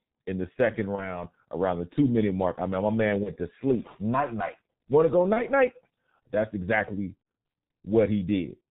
in the second round around the two minute mark. I mean, my man went to sleep night night. Want to go night night? That's exactly what he did.